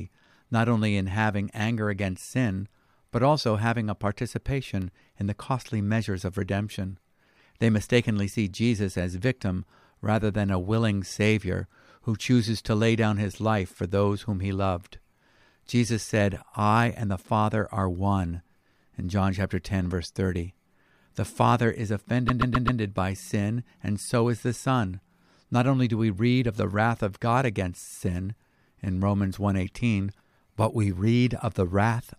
not only in having anger against sin, but also having a participation in the costly measures of redemption. They mistakenly see Jesus as victim rather than a willing Savior who chooses to lay down his life for those whom he loved. Jesus said, I and the Father are one, in John chapter 10, verse 30. The Father is offended by sin, and so is the Son. Not only do we read of the wrath of God against sin in Romans 1:18, but we read of the wrath